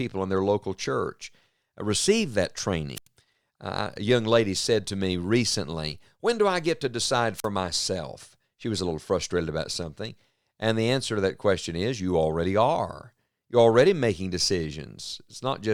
people in their local church. receive that training a young lady said to me recently, When do I get to decide myself? She was a little frustrated about something. And the answer to that question is you already are. You're already making decisions. It's not